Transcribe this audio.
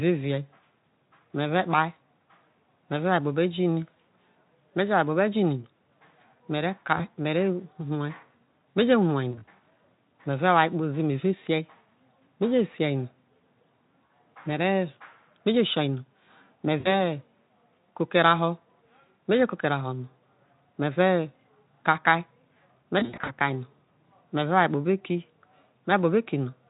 re vi egu me ve kpa me ve wo kpobo igini me je wo kpobo igini me ve wu ha me je wu ha no me ve wa kpozi me ve sai me je sai no me je sai no me koko erae ho me je erae fiho no me ve kaka me je kaka no me ve wa kpobo eki